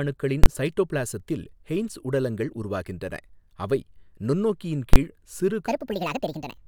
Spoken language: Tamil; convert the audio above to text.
அணுக்களின் சைட்டோபிளாஸத்தில் ஹெய்ன்ஸ் உடலங்கள் உருவாகின்றன, அவை நுண்ணோக்கியின் கீழ் சிறு கருப்புப் புள்ளிகளாகத் தெரிகின்றன.